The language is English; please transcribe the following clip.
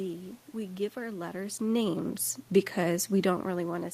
D, we give our letters names because we don't really want to